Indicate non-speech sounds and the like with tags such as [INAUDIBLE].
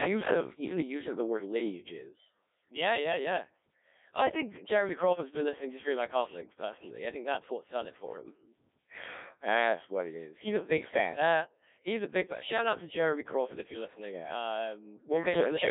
yeah. use of even the use of the word lineages. Yeah, yeah, yeah. I think Jeremy Crawford's been listening to Three Black Halflings, personally. I think that's what's done it for him. That's what it is. He's a big fan. That he's a big fan. Shout out to Jeremy Crawford if you're listening. Yeah. Um, we'll get you on the [LAUGHS] show